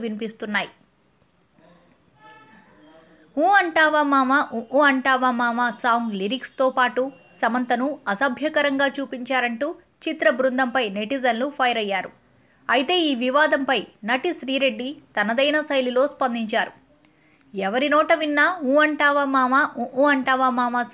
వినిపిస్తున్నాయి ఊ అంటావా మామ ఊ అంటావా మామ సాంగ్ లిరిక్స్తో పాటు సమంతను అసభ్యకరంగా చూపించారంటూ చిత్ర బృందంపై నెటిజన్లు ఫైర్ అయ్యారు అయితే ఈ వివాదంపై నటి శ్రీరెడ్డి తనదైన శైలిలో స్పందించారు ఎవరి నోట విన్నా ఊ అంటావా మామ ఊ అంటావా మామ